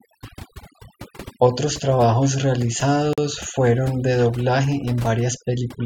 Otros trabajos realizados fueron de doblaje en varias películas